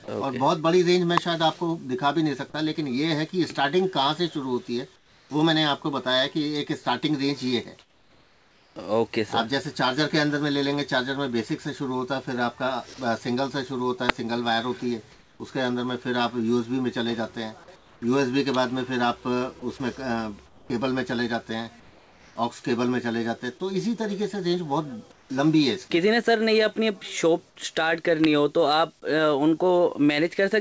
और बहुत बड़ी रेंज में शायद आपको दिखा भी नहीं सकता लेकिन ये है कि स्टार्टिंग कहाँ से शुरू होती है वो मैंने आपको बताया कि एक स्टार्टिंग रेंज ये है ओके सर आप जैसे चार्जर के अंदर में ले लेंगे चार्जर में बेसिक से शुरू होता है फिर आपका सिंगल से शुरू होता है सिंगल वायर होती है उसके अंदर में फिर आप यूएसबी में चले जाते हैं यूएसबी के बाद में फिर आप उसमें केबल में चले जाते हैं ऑक्स केबल में चले जाते हैं तो इसी तरीके से रेंज बहुत लंबी है किसी ने सर नहीं अपनी शॉप स्टार्ट करनी हो तो आप उनको मैनेज कर